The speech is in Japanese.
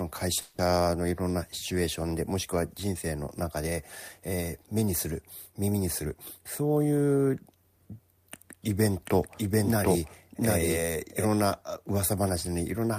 ろん会社のいろんなシチュエーションで、もしくは人生の中で、え目にする、耳にする、そういうイベントなり、えー、いろんな噂話でね、いろんな